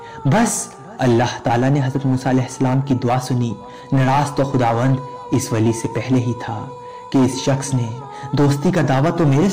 बस अल्लाह ताला ने हज़रत मूसम की दुआ सुनी नाराज तो खुदावंद इस वली से पहले ही था कि इस शख्स ने दोस्ती का दावा तो मेरे